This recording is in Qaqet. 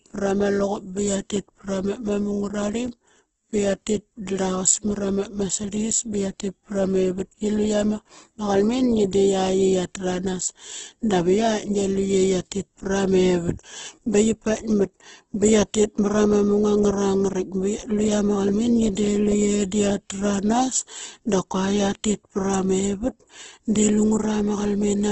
pra ma luqup ba qia tit pra ma, ma munga rarlim ba qia tit drlaqas mra ma srliqias ba qia tit pra mevatki. Liqia ma, ma qalmingi de qiaitk i qiatranas, davi yiaitk de luqe qia tit pra mevat ba qi paikmat ba qia tit mara ma munga aa ngarangaritk. Luqia ma qalmingi de luqe da qia tranas da kua qia tit pra mevat de lungura ma qalmin